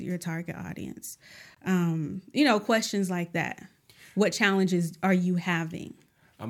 your target audience? Um, you know, questions like that. What challenges are you having? I'm